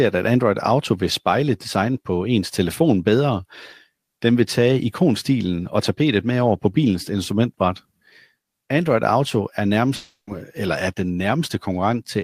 at Android Auto vil spejle design på ens telefon bedre. Den vil tage ikonstilen og tapetet med over på bilens instrumentbræt. Android Auto er, nærmest eller er den nærmeste konkurrent til